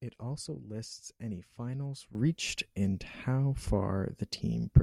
It also lists any finals reached and how far the team